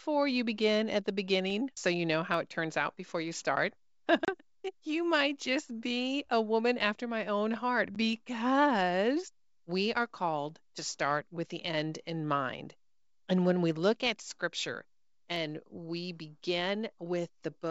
before you begin at the beginning so you know how it turns out before you start? you might just be a woman after my own heart because we are called to start with the end in mind. And when we look at scripture and we begin with the book